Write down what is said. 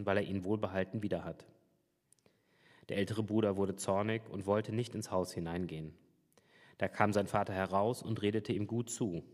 weil er ihn wohlbehalten wieder hat. Der ältere Bruder wurde zornig und wollte nicht ins Haus hineingehen. Da kam sein Vater heraus und redete ihm gut zu.